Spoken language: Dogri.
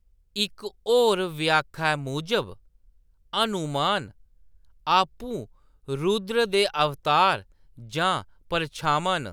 इक होर व्याख्या मूजब हनुमान आपूं रुद्र दे अवतार जां परछामां न।